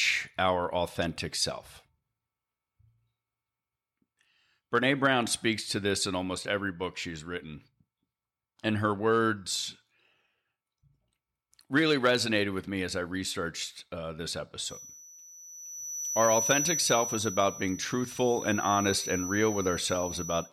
our authentic self. Brene Brown speaks to this in almost every book she's written, and her words really resonated with me as I researched uh, this episode. Our authentic self is about being truthful and honest and real with ourselves about